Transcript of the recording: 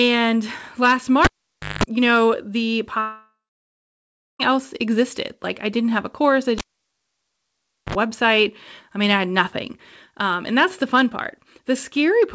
And last March, you know, the else existed. Like, I didn't have a course, I didn't website. I mean, I had nothing. Um, and that's the fun part. The scary